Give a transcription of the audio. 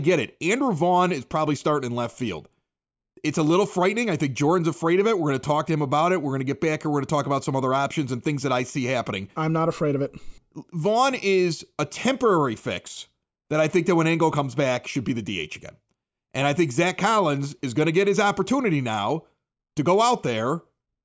get it. Andrew Vaughn is probably starting in left field. It's a little frightening. I think Jordan's afraid of it. We're going to talk to him about it. We're going to get back and we're going to talk about some other options and things that I see happening. I'm not afraid of it. Vaughn is a temporary fix that I think that when Engel comes back should be the DH again. And I think Zach Collins is going to get his opportunity now to go out there